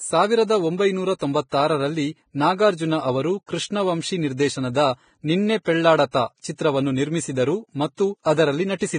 ಸಾವಿರದ ಒಂಬೈನೂರ ತೊಂಬತ್ತಾರರಲ್ಲಿ, ನಾಗಾರ್ಜುನ ಅವರು ಕೃಷ್ಣ ವಂಶಿ ನಿರ್ದೇಶನದ ನಿನ್ನೆ ಪೆಳ್ಲಾಡತಾ ಚಿತ್ರವನ್ನು ನಿರ್ಮಿಸಿದರು ಮತ್ತು ಅದರಲ್ಲಿ ನಟಿಸಿದರು.